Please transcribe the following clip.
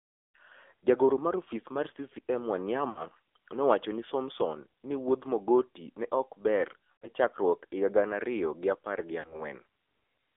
Jagoro mar ofis mar CCM Waniyama nowacho nii somson ni wuodh Mogoti ne ok ber chakruok higa gana ariyo gi apar gi angwen